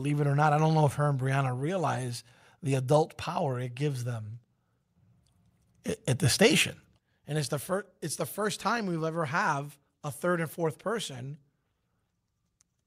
believe it or not, I don't know if her and Brianna realize the adult power it gives them at the station. And it's the first it's the first time we'll ever have a third and fourth person